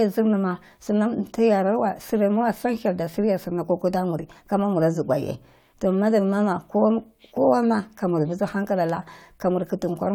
zirnima sunam tu yararwa sirinwə sai hyel ta shiya sini kwə kutamuri kama muma zugwaiye, toh madar mama ko kowa ma kamur vzi hankala kamur ƙiti kwaermur